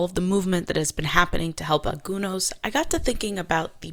of the movement that has been happening to help Agunos, I got to thinking about the